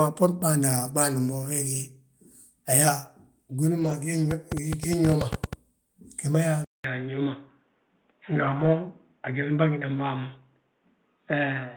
a bboorin ɓaandi ma aɓaandim bo, wee gí ayaa gwili ma giin yo ma, gima yaalni an yo ma, ngi a mo, a gini bâginan bo a mo. Hee,